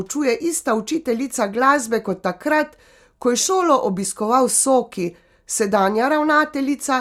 poučuje ista učiteljica glasbe kot takrat, ko je šolo obiskoval Soki, sedanja ravnateljica